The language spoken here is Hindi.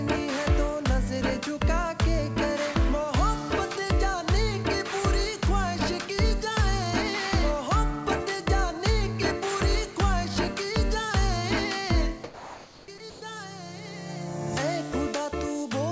है तो नजरें झुका के